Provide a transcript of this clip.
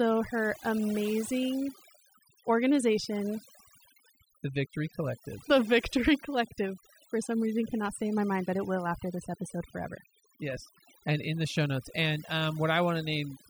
her amazing organization. The Victory Collective. The Victory Collective. For some reason cannot stay in my mind, but it will after this episode forever. Yes. And in the show notes. And um, what I want to name